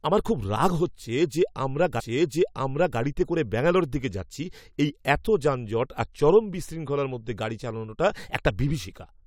আমার খুব রাগ হচ্ছে যে আমরা গাড়িতে করে ব্যাঙ্গালোরের দিকে যাচ্ছি। এই এত যানজট আর চরম বিশৃঙ্খলার মধ্যে গাড়ি চালানোটা একটা বিভীষিকা!